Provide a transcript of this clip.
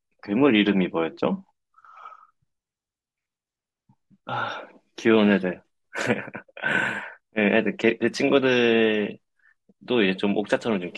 괴물 이름이 뭐였죠? 아, 귀여운 애들. 예, 애들 걔- 그 친구들도 이제 좀 옥자처럼 좀